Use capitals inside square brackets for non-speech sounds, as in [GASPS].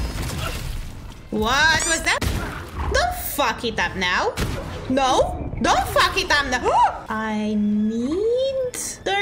What was that? Don't fuck it up now. No, don't fuck it up now. [GASPS] I need